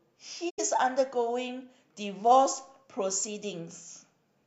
he is undergoing divorce proceedings